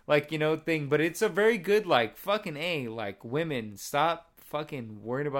like you know thing, but it's a very good like fucking a like women stop fucking worrying about